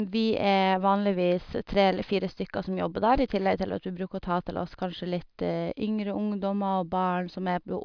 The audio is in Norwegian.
Vi er vanligvis tre eller fire stykker som jobber der, i tillegg til at vi bruker å ta til oss kanskje litt yngre undommer og barn som er bli